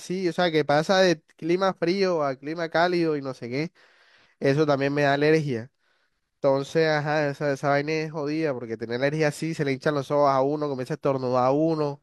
así, o sea, que pasa de clima frío a clima cálido y no sé qué, eso también me da alergia. Entonces, ajá, esa, esa vaina es jodida porque tener alergia así, se le hinchan los ojos a uno, comienza a estornudar a uno.